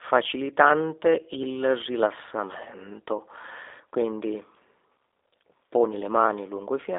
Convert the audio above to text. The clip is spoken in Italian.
facilitante il rilassamento. Quindi Poni le mani lungo i